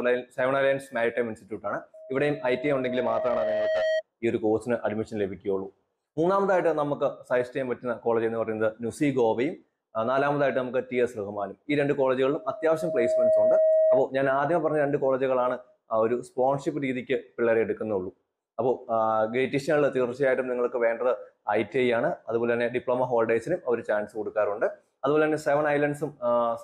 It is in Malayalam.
സെവൻ ഐലൻഡ്സ് മാരിടൈം ഇൻസ്റ്റിറ്റ്യൂട്ട് ആണ് ഇവിടെയും ഐ ടി ഉണ്ടെങ്കിൽ മാത്രമാണ് നിങ്ങൾക്ക് ഈ ഒരു കോഴ്സിന് അഡ്മിഷൻ ലഭിക്കുകയുള്ളൂ മൂന്നാമതായിട്ട് നമുക്ക് സജസ്റ്റ് ചെയ്യാൻ പറ്റുന്ന കോളേജ് എന്ന് പറയുന്നത് നുസി ഗോവയും നാലാമതായിട്ട് നമുക്ക് ടി എസ് റഹ്മാനും ഈ രണ്ട് കോളേജുകളിലും അത്യാവശ്യം പ്ലേസ്മെന്റ്സ് ഉണ്ട് അപ്പോൾ ഞാൻ ആദ്യം പറഞ്ഞ രണ്ട് കോളേജുകളാണ് ഒരു സ്പോൺഷിപ്പ് രീതിക്ക് പിള്ളേരെ എടുക്കുന്നുള്ളൂ അപ്പോൾ ഗേറ്റിഷനുകളിൽ തീർച്ചയായിട്ടും നിങ്ങൾക്ക് വേണ്ടത് ഐ ടി ഐ ആണ് അതുപോലെ തന്നെ ഡിപ്ലോമ ഹോൾഡേഴ്സിനും അവർ ചാൻസ് കൊടുക്കാറുണ്ട് അതുപോലെ തന്നെ സെവൻ ഐലൻഡ്സും